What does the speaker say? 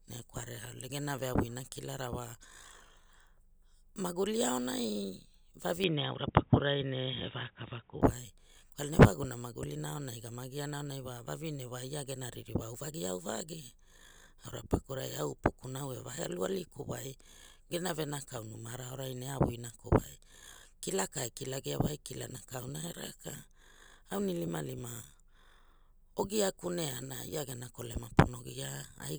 na e kwarea ole gera veavu ina kilara wa, maguli aonai vavine aurapakurai ne eva kavaku wai kwalana ewaguna magulina aonai gama giara aonai wa vavine war ia gera ririwa auvagi auvagi aura pakurai au upuku au eva alu ali ku wai gena venakau numara aorai ne eaoinaku wai, kilaka e kilagia wai kilana kauna eh raka aunilimalima o gia kune ana ia gera kolema pono gia aiga